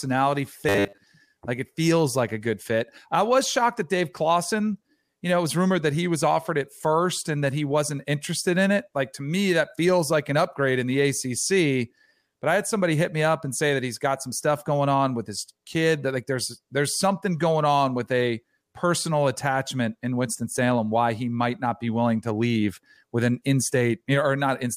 personality fit. Like it feels like a good fit. I was shocked that Dave Clawson you know, it was rumored that he was offered it first and that he wasn't interested in it. Like to me, that feels like an upgrade in the ACC. But I had somebody hit me up and say that he's got some stuff going on with his kid. That like there's there's something going on with a personal attachment in Winston Salem. Why he might not be willing to leave with an in-state or not